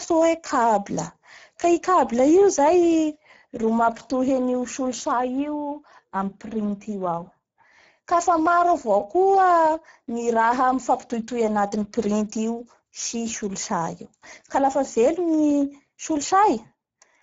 atao hoe cable aka i cable io zay ro mampitohy an'io solosay io amin'ny printy io ao ka fa maro avao koa ny raha mifampitohitohy anatin'ny printy iosy solosay io ka lafa velo ny solosay